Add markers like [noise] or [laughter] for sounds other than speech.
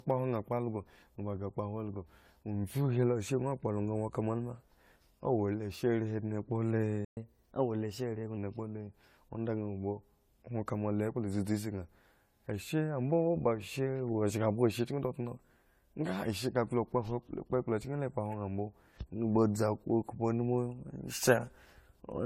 kpohwo me kpo algo nha ba kpohwo also mrye he lo ashe gŋokpo he lo ŋwo ka moa la awo le ashe wo shghabhgo ashe chki tnotno nga ashe akolo kpohwo klo kpo akpla chki la kan kpohoro aha mbo [unintelligible] dzu kbhu anun sha